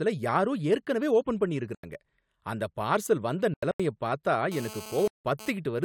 யாரோ ஏற்கனவே ஓபன் பண்ணிருக்காங்க. அந்த பார்சல் வந்த நிலமையை பாத்தா எனக்கு கோவம் பத்திக்கிட்டு